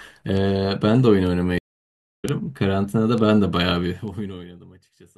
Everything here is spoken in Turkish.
e, ben de oyun oynamayı severim. Karantinada ben de bayağı bir oyun oynadım açıkçası